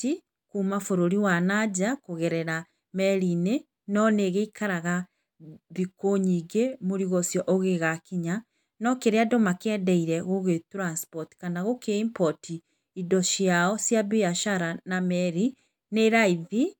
kuma na bũrũri wa na nja kũgerera meri-inĩ, no nĩgĩikaraga thikũ nyingĩ mũrigo ũcio ũgĩgakinya, no kĩrĩa andũ makĩendeire gũgĩ transport kana gũkĩ import indo ciao cia mbiacara na meri nĩ raithi